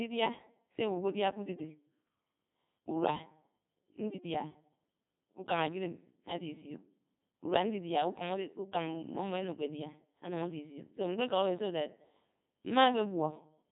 ñdidiá sé awuk'udiá k'udedé, urua ñdidia ukañ ájid'em áde ísio' urua ñdidia ukañ ukañ mmómó enuño édia anuñ áde ísiò so mkpé ká udè so dat mmaakè gwó,